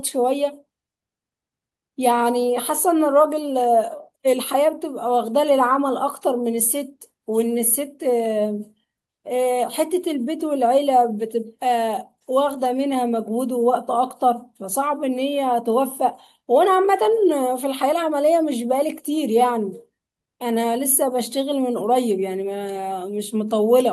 شوية يعني حاسة ان الراجل آه، الحياة بتبقى واخداه للعمل اكتر من الست وان الست آه، آه، حتة البيت والعيلة بتبقى واخدة منها مجهود ووقت اكتر فصعب ان هي توفق وانا عامة في الحياة العملية مش بقالي كتير يعني انا لسه بشتغل من قريب يعني ما مش مطوله